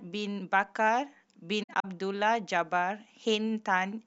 Bin Bakar Bin Abdullah Jabbar Henn Tan